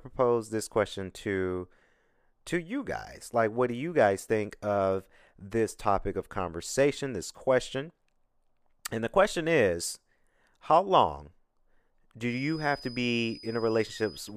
propose this question to to you guys. Like, what do you guys think of this topic of conversation? This question. And the question is, how long do you have to be in a relationship